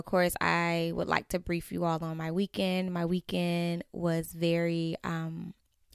of course I would like to brief you all on my weekend. My weekend was very um